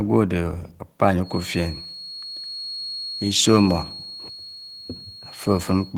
ágwò ádè ákpà ányè ikud fién, isò ámò, áfurò fud mkpò